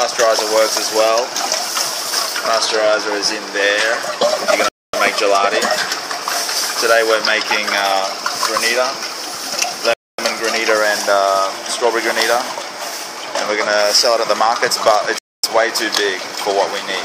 Pasteurizer works as well. Pasteurizer is in there if you're going to make gelati. Today we're making uh, granita, lemon granita and uh, strawberry granita and we're going to sell it at the markets, but it's way too big for what we need.